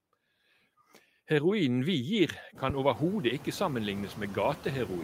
Heroinen vi gir, kan overhodet ikke sammenlignes med gateheroin.